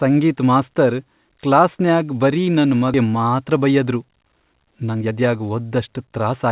ಸಂಗೀತ್ ಮಾಸ್ತರ್ ಕ್ಲಾಸ್ನ್ಯಾಗ್ ಬರೀ ನನ್ ಮಗನ್ ಮಾತ್ರ ಬಯ್ಯದ್ರು, ನಂಗ್ ಯದ್ಯಾಗ್ ವದ್ದಷ್ಟ್ ತ್ರಾಸ್